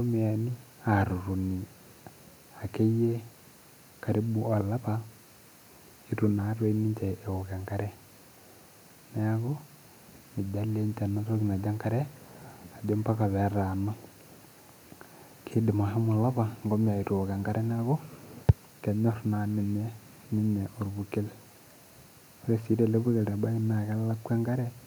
inkomiyani atotoni akeyie karibu olapa etu naa toi ninche ewok enkare neeku mijalie inche enatoki naji enkare ajo mpaka petaana kiidim ashomo olapa enkomiya etu ewok enkare niaku kenyorr naa ninye ninye orpurkel ore sii tele purkel ebaki naa kelakua enkare